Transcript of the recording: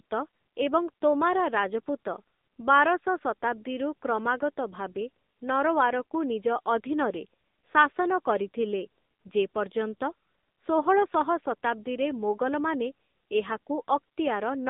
ଏବଂ ତୋମାରା ରାଜପୁତ ବାରଶ ଶତାବ୍ଦୀରୁ କ୍ରମାଗତ ଭାବେ ନରୱାରକୁ ନିଜ ଅଧୀନରେ ଶାସନ କରିଥିଲେ, ଯେ ପର୍ଯ୍ୟନ୍ତ ଷୋହଳଶହ ଶତାବ୍ଦୀରେ ମୋଗଲମାନେ ଏହାକୁ ଅକ୍ତିଆର